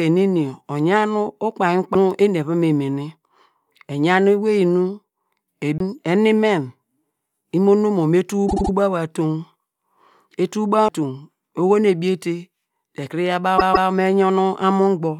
neni uyan ukpainy ukpainy nu eni eva me imo- onomo me tuw baw atow, etuw baw atuw, oho nu ebiete dor ekunu yaw baw me yon odun,